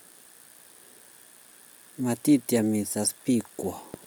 Maticham isas biik kwok.